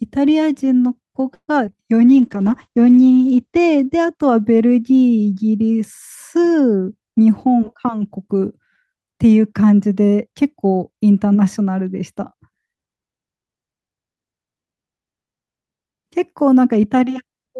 イタリア人の子が4人かな ?4 人いて、で、あとはベルギー、イギリス、日本、韓国っていう感じで、結構インターナショナルでした。結構なんかイタリア語